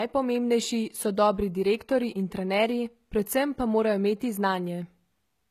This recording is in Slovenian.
Najpomembnejši so dobri direktorji in trenerji, predvsem pa morajo imeti znanje.